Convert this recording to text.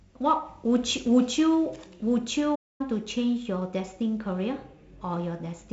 what would y~ would you would you to change your destined career or your